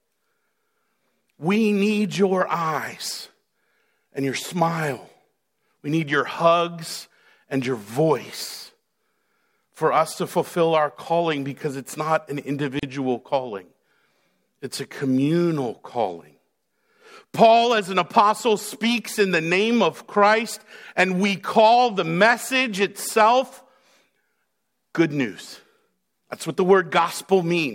We need your eyes and your smile. We need your hugs and your voice for us to fulfill our calling because it's not an individual calling, it's a communal calling. Paul, as an apostle, speaks in the name of Christ, and we call the message itself good news. That's what the word gospel